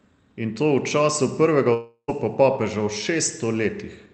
In to v času prvega odstopa papeža v šeststo letih.